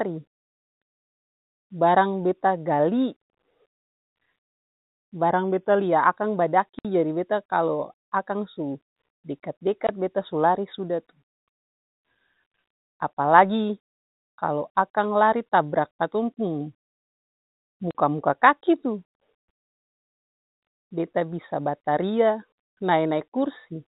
barang beta gali, barang beta lia akang badaki jadi beta kalu akang su dekat-dekat beta su lari suda tuh. Apalagi kalu akang lari tabrak katong pung muka-muka kaki tuh, beta bisa bataria nae-nae kursi.